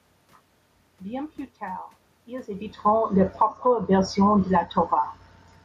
Bien plus tard, ils éditeront leur propre version de la Torah.